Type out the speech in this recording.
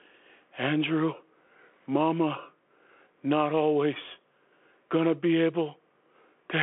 Andrew, Mama, not always gonna be able to